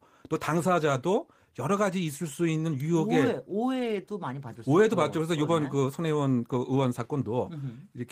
또 당사자도 여러 가지 있을 수 있는 유혹에 오해, 도 많이 받을 수 오해도 받죠. 그래서 이번 그 손혜원 그 의원 사건도 으흠. 이렇게